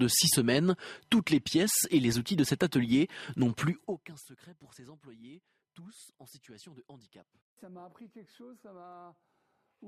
de six semaines, toutes les pièces et les outils de cet atelier n'ont plus aucun secret pour ses employés, tous en situation de handicap. Ça m'a appris quelque chose, ça m'a